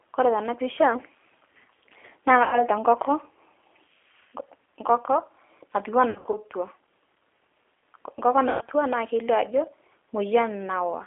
Kore tana pisha, naa kadolita nkoko, nkoko natuwana kotwa, nkoko natwa naa kelio ajo moyian nawa,